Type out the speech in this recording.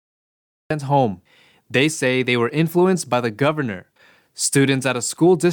sent home. They say they were influenced by the governor. Students at a school